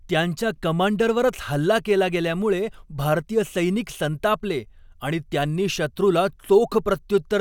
त्यांच्या कमांडरवरच हल्ला केला गेल्यामुळे भारतीय सैनिक संतापले आणि त्यांनी शत्रूला चोख प्रत्युत्तर